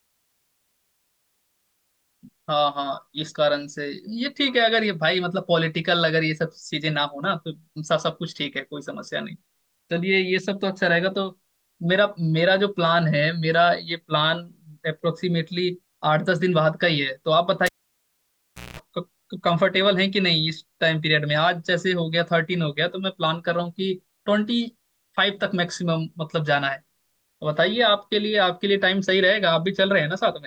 हाँ हाँ इस कारण से ये ठीक है अगर ये भाई मतलब पॉलिटिकल अगर ये सब चीजें ना हो ना तो सब सब कुछ ठीक है कोई समस्या नहीं चलिए ये सब तो अच्छा रहेगा तो मेरा मेरा जो प्लान है मेरा ये प्लान अप्रोक्सीमेटली आठ दस दिन बाद का ही है तो आप बताइए कंफर्टेबल हैं कि नहीं इस टाइम पीरियड में आज जैसे हो गया थर्टीन हो गया तो मैं प्लान कर रहा हूँ कि ट्वेंटी फाइव तक मैक्सिमम मतलब जाना है तो बताइए आपके लिए आपके लिए टाइम सही रहेगा आप भी चल रहे हैं ना साथ में